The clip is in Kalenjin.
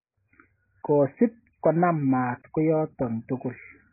Kosip konam maat koyotok tukul.